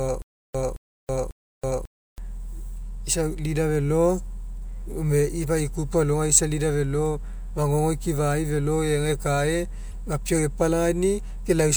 isa leader felo magogo ikifai felo egai ekae papiau epalagaini'i ke lau